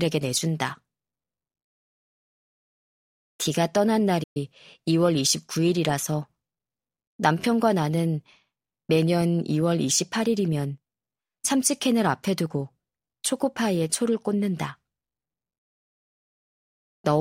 내준다. 디가 떠난 날이 2월 29일이라서 남편과 나는 매년 2월 28일이면 참치캔을 앞에 두고 초코파이에 초를 꽂는다.